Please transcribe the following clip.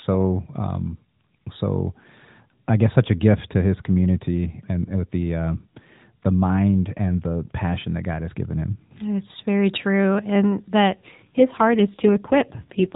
So um, so, I guess such a gift to his community and with the uh, the mind and the passion that God has given him. It's very true, and that his heart is to equip